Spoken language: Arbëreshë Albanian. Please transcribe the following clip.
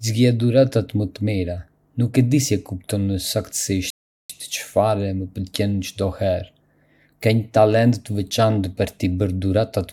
zgjedh dhuratat më të mira... nuk e di si e kupton saktësisht çfarë më pëlqen çdo herë! Ke një talent të veçantë për t’i bërë dhuratat